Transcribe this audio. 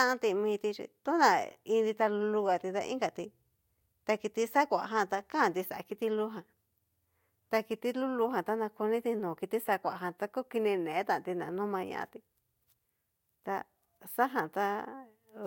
tanti miti chí tona iin ti ta lulugati da inkati, ta kiti xakuajan tá kanti xá kiti lújan ta kiti lulujan ta na koniti no kiti xakuajan, ta kukini netanti na noma ñatí ta xajan ta yú